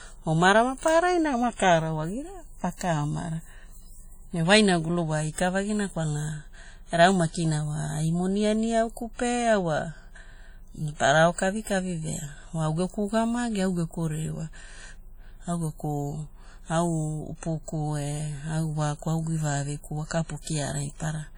omara mapararai na oma kaara wagira, paka omara. Ne wainagulu wa ikavagina kwalana era au makina wa ai moni ani auku pe au wa para ao kavikavi vea. Wa au geku ugamagi, au geku ririwa, au geku au upuku e au waaku au givaaviku wa kapu kiaarai para.